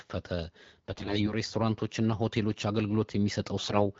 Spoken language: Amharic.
ከፈተ። በተለያዩ ሬስቶራንቶችና ሆቴሎች አገልግሎት የሚሰጠው ስራው